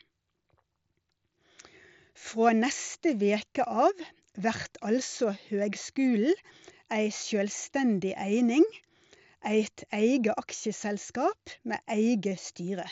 Frå neste veke av vert altså høgskulen ei sjølvstendig eining, eit eige aksjeselskap med eige styre.